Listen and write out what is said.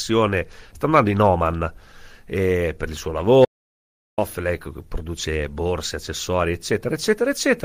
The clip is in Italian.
connessione. Sta andando in Oman eh, per il suo lavoro, stoffe, lei produce borse, accessori, eccetera, eccetera, eccetera